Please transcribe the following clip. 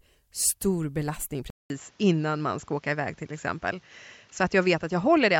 stor belastning precis innan man ska åka iväg till exempel. Så att jag vet att jag håller det